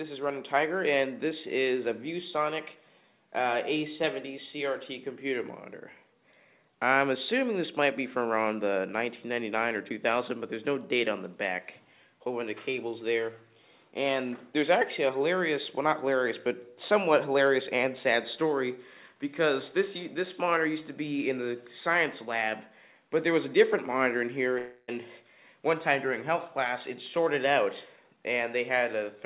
this is running Tiger, and this is a ViewSonic uh, A70 CRT computer monitor. I'm assuming this might be from around the 1999 or 2000, but there's no date on the back. Whole bunch of cables there. And there's actually a hilarious, well not hilarious, but somewhat hilarious and sad story because this this monitor used to be in the science lab, but there was a different monitor in here, and one time during health class, it sorted out, and they had to throw